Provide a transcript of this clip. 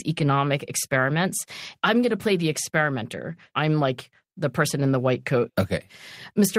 economic experiments. I'm going to play the experimenter. I'm like the person in the white coat. Okay. Mr.